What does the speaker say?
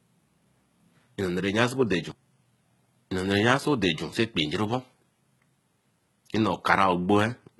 nnome rah na seen rah do ejun sey ekpee injarobo nne okaā rogboa